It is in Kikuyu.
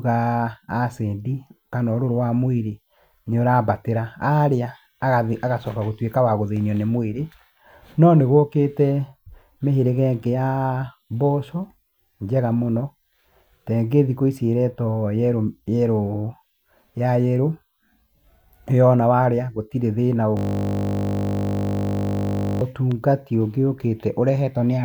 acĩndi, kana ũrũrũ wa mwĩrĩ nĩ ũrambatĩra. Arĩa agacoka wa gũtuĩka wa gũthĩnio nĩ mwĩrĩ. No nĩ gũkĩte mĩhĩrĩga ĩngĩ ya mboco njega mũno. Ta ĩngĩ thikũ ici ĩretwo yellow, yellow ya yellow. Ĩyo ona warĩa gũtirĩ thĩna ũtungati ũngĩ ũkĩte ũrehetwo nĩ